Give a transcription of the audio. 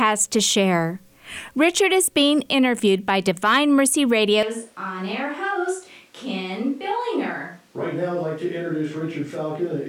has to share. Richard is being interviewed by Divine Mercy Radio's on air host, Ken Billinger. Right now, I'd like to introduce Richard Falcon, uh,